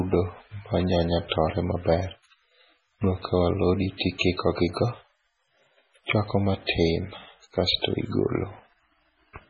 rudo manyanya tore maber. Ibiro kao alodi tikiko gigo ichuako matin kasto igolo.